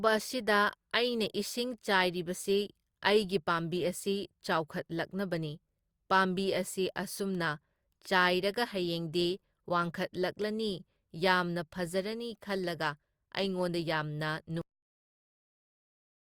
ꯑꯁꯤꯗ ꯑꯩꯅ ꯏꯁꯤꯡ ꯆꯥꯏꯔꯤꯕꯁꯤ, ꯑꯩꯒꯤ ꯄꯥꯝꯕꯤ ꯑꯁꯤ ꯆꯥꯎꯈꯠꯂꯛꯅꯕꯅꯤ, ꯄꯥꯝꯕꯤ ꯑꯁꯤ ꯑꯁꯨꯝꯅ ꯆꯥꯏꯔꯒ ꯍꯌꯦꯡꯗꯤ ꯋꯥꯡꯈꯠꯂꯛꯂꯅꯤ ꯌꯥꯝꯅ ꯐꯖꯔꯅꯤ ꯈꯜꯂꯒ ꯑꯩꯉꯣꯟꯗ ꯌꯥꯝꯅ